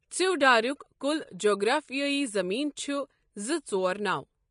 ژِیوٚڈاریک کل جغرافِیٲیی زٔمیٖن چھ زٕ ژور نو.